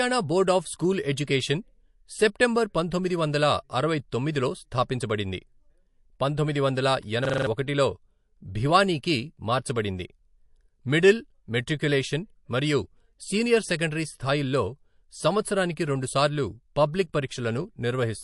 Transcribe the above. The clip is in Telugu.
Haryana board of school education, September పంతొమ్మిది వందల అరవై తొమ్మిదిలో స్థాపించబడింది, పంతొమ్మిది వందల ఎనభై ఒకటిలో భివానీకి మార్చబడింది, మిడిల్, మెట్రిక్యులేషన్ మరియు సీనియర్ సెకండరీ స్థాయిల్లో సంవత్సరానికి రెండుసార్లు పబ్లిక్ పరీక్షలను నిర్వహిస్తుంది.